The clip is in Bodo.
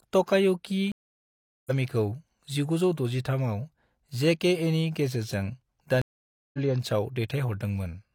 तकायुकी मिकामीखौ 1963 आव जेकेएनि गेजेरजों द ऑरलियंसआव दैथाय हरदोंमोन।